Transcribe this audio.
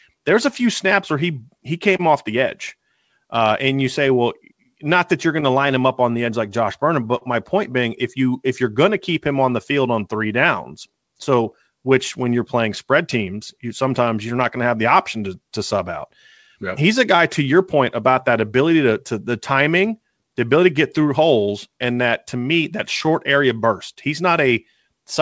There's a few snaps where he he came off the edge. Uh, and you say, well, not that you're going to line him up on the edge like Josh Burnham, but my point being, if you if you're going to keep him on the field on three downs, so which when you're playing spread teams, you sometimes you're not going to have the option to, to sub out. He's a guy to your point about that ability to, to the timing, the ability to get through holes, and that to me that short area burst. He's not a